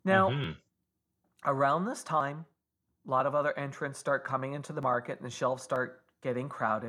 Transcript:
Now, mm-hmm around this time, a lot of other entrants start coming into the market and the shelves start getting crowded.